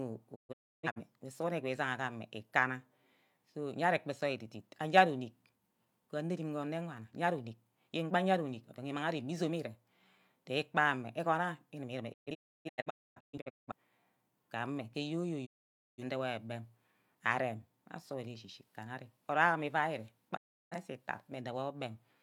amme areme igwame amme wor sughuren inguue daghame ukena so ye ari ekpe nsort edi-dit, say ari unick ke ornurum ke ane-wana ye ari onick, yen mgba aye ari onick oven wor imang ari ije izome ere, ge ikpa gameh ogunaha igube ureme ke mbiakpan kame ke yo-yo-yo-yo, ndume agbem arem awor, sughuren eshi-shi kama ari, orock ama ivai ere, mme and say itat ndewor gbe orbem,